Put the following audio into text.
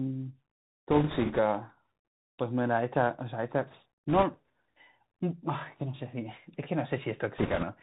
tóxica. Pues mira, esta, o sea, esta, no, ah, que no sé si, es que no sé si es tóxica, ¿no?